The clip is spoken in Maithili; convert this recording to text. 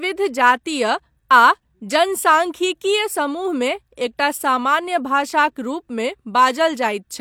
विविध जातीय आ जनसांख्यिकीय समूह मे एकटा सामान्य भाषाक रूपमे बाजल जायत